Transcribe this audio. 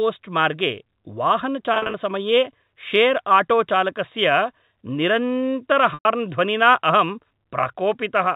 Coast मार्गे वाहनचालनसमये share आटोचालकस्य निरन्तरहार्न् ध्वनिना अहं प्रकोपितः।